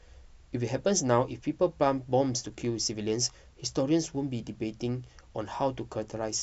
if it happens now if people plant bombs to kill civilians historians won't be debating on how to characterise